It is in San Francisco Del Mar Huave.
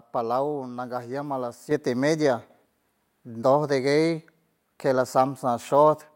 palaw nangaj wien a las siete y media doj de guey ke lasam nashots